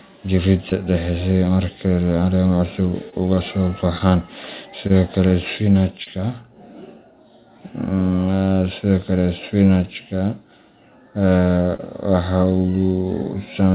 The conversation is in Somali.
jirridda dhexe si mar kale caleemo cusub uga soo baxaan. Sidoo kale, isbinaajka